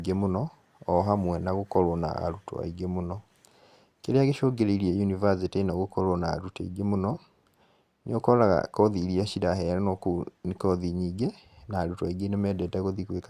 mũno o hamwe na gũkorwo na arutwo aingĩ mũno. Kĩrĩa gĩcũngĩrĩirie yunivasĩtĩ ĩno gũkorwo na arutwo aingĩ mũno, nĩ ũkoraga kothi irĩa ciraheanwo kũu nĩ kothi nyingĩ na arutwo aingĩ nĩ mendete gũthiĩ gwĩka